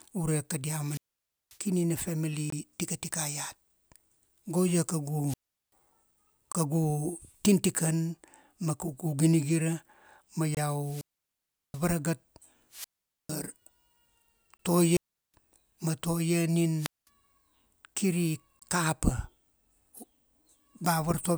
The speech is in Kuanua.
ure kadia kini na family tikatikai iat. Go ia kaugu, kaugu tin tikan ma kaugu ginigira ma iau varagat to ma to ia nin kir i kapa, ba a vartovo